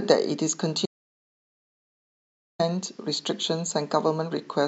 that it is continuing content restrictions and government requests